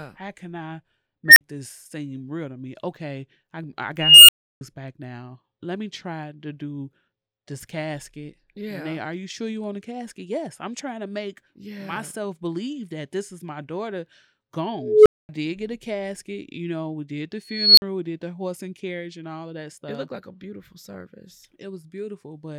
How can I make this seem real to me? Okay, I I got back now. Let me try to do this casket. Yeah. They, are you sure you want a casket? Yes. I'm trying to make yeah. myself believe that this is my daughter gone. did get a casket. You know, we did the funeral, we did the horse and carriage and all of that stuff. It looked like a beautiful service. It was beautiful, but